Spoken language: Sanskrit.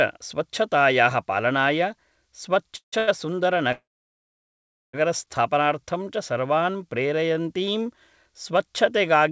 च स्वच्छतायाः पालनाय स्वच्छसुन्दरनगरस्थापनार्थं च सर्वान् प्रेरयन्तीं स्वच्छतेगागि